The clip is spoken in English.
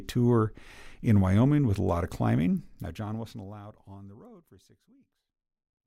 tour in Wyoming with a lot of climbing. Now, John wasn't allowed on the road for six weeks.